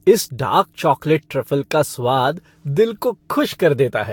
इस dark chocolate truffle का स्वाद दिल को खुश कर देता है।